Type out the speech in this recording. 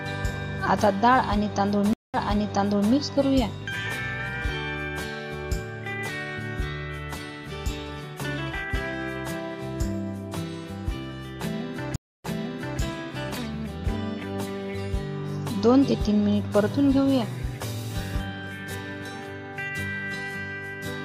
आता डाळ आणि तांदूळ मिक्स करूया दोन ते तीन मिनिट परतून घेऊया